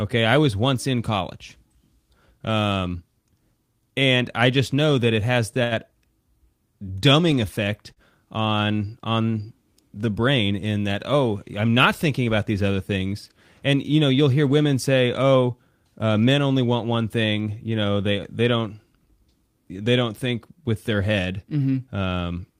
Okay, I was once in college. Um, and I just know that it has that dumbing effect on on the brain in that oh I'm not thinking about these other things and you know you'll hear women say oh uh, men only want one thing you know they they don't they don't think with their head mm-hmm. um,